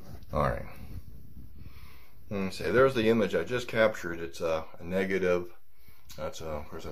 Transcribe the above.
All right. Let me see. There's the image I just captured. It's a, a negative. That's a, of course,